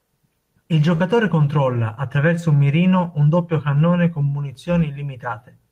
Il giocatore controlla, attraverso un mirino, un doppio cannone con munizioni illimitate.